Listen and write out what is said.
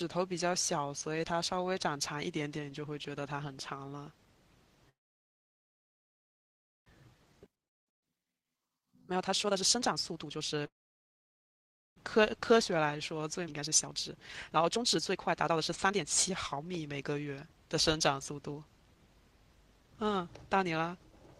头比较小，所以它稍微长长一点点，你就会觉得它很长了。没有，他说的是生长速度，就是科科学来说最应该是小指，然后中指最快达到的是三点七毫米每个月的生长速度。嗯，到你了。